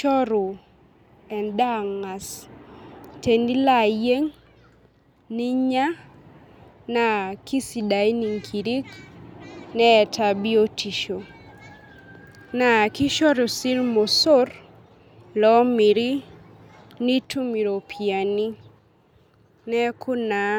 kishoru endaa angas amu tenilo ayieng ninya na kisidain nkirik neeta biotisho na kishoru si irmosor omiri nitum iropiyani neaku